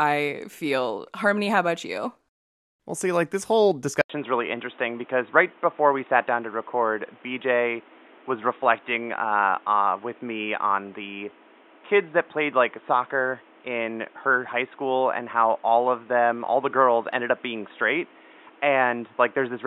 I feel. Harmony, how about you? Well, see, like this whole discussion's really interesting because right before we sat down to record, BJ was reflecting uh, uh, with me on the kids that played like soccer in her high school and how all of them, all the girls, ended up being straight. And like, there's this